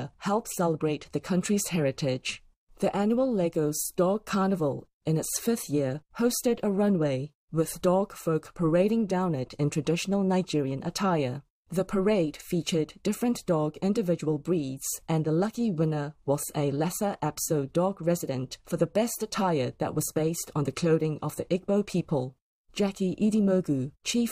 help celebrate the country's heritage. The annual Lagos Dog Carnival, in its fifth year, hosted a runway, with dog folk parading down it in traditional Nigerian attire. The parade featured different dog individual breeds, and the lucky winner was a Lhasa Apso dog resident for the best attire that was based on the clothing of the Igbo people. Jackie Idimogu, chief